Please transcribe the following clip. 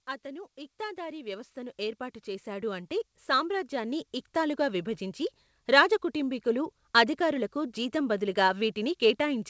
అతను ఇక్తాదారీ వ్యవస్థను ఏర్పాటు చేశాడు అంటే సామ్రాజ్యాన్ని ఇక్తాలుగా విభజించి, రాజకుటుంబీకులు, అధికారులకు జీతం బదులుగా వీటిని కేటాయించేవారు.